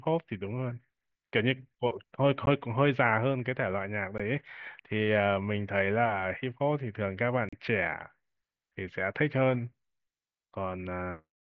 hop thì đúng hơn. Kiểu như cô- hơi hơi cũng hơi già hơn cái thể loại nhạc đấy ấy. Thì ờ, mình thấy là hip hop thì thường các bạn trẻ thì sẽ thích hơn còn à,